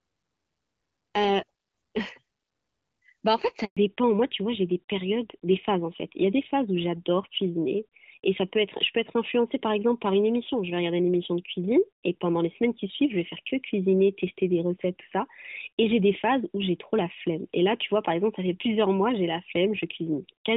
Euh, Bah en fait, ça dépend. Moi, tu vois, j'ai des périodes, des phases en fait. Il y a des phases où j'adore cuisiner et ça peut être, je peux être influencée par exemple par une émission. Je vais regarder une émission de cuisine et pendant les semaines qui suivent, je vais faire que cuisiner, tester des recettes, tout ça. Et j'ai des phases où j'ai trop la flemme. Et là, tu vois, par exemple, ça fait plusieurs mois, j'ai la flemme, je cuisine